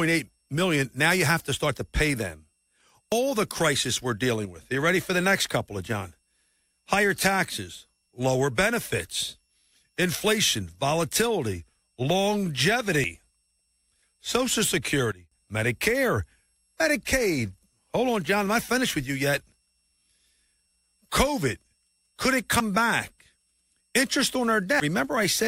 million. Now you have to start to pay them. All the crisis we're dealing with. Are you ready for the next couple of John? Higher taxes, lower benefits, inflation, volatility, longevity, Social Security, Medicare, Medicaid. Hold on, John. I'm not finished with you yet. COVID. Could it come back? Interest on our debt. Remember, I said,